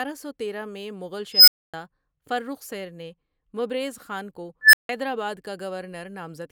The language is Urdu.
سو تیرہ میں مغل شہزادہ فرخ سیر نے مبریز خان کو حیدراباد کا گورنر نامزد